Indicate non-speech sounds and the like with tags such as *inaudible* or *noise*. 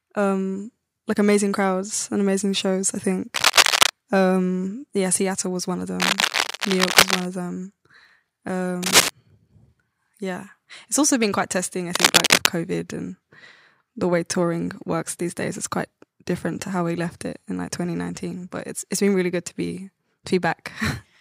um, like amazing crowds and amazing shows. I think um, yeah, Seattle was one of them. New York was one of them. Um, yeah, it's also been quite testing. I think like with COVID and the way touring works these days, it's quite different to how we left it in like 2019. But it's it's been really good to be to be back. *laughs*